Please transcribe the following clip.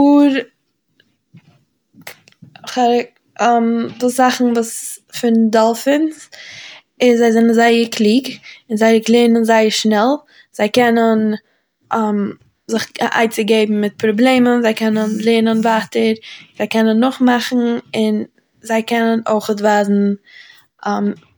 pause כ-זאכן וואס פון דאלפין איז זיי זענען זייער קליג זיי לערנען זייער שנעל זיי קענען זיך אן עצה געבן מיט פראבלעמען זיי קענען לערנען ווייטער זיי קענען נאכמאכן און זיי קענען אויכעט ווייזן